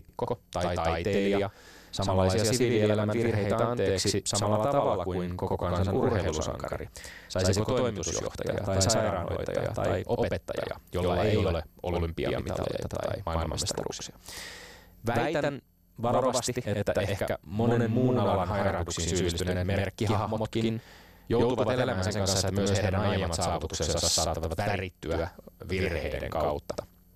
tai taiteilija samanlaisia siviilielämän virheitä anteeksi samalla tavalla kuin koko kansan urheilusankari? Saisiko toimitusjohtaja tai sairaanhoitaja tai opettaja, jolla ei ole olympiamitaleita tai maailmanmestaruuksia? Väitän, varovasti, että ehkä monen muun alan hairahduksiin syyllistyneet merkkihahmotkin joutuvat elämään sen kanssa, että myös heidän aiemmat saavutuksensa saattavat värittyä virheiden kautta.